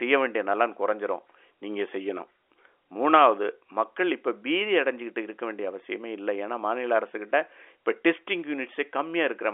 செய்ய வேண்டிய நலன் குறைஞ்சிரும் நீங்கள் செய்யணும் மூணாவது மக்கள் இப்போ பீதி அடைஞ்சிக்கிட்டு இருக்க வேண்டிய அவசியமே இல்லை ஏன்னா மாநில அரசுக்கிட்ட இப்போ டெஸ்டிங் யூனிட்ஸே கம்மியாக இருக்கிற